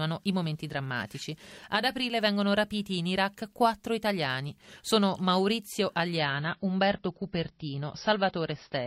i momenti drammatici. Ad aprile vengono rapiti in Iraq quattro italiani. Sono Maurizio Agliana, Umberto Cupertino, Salvatore Stefio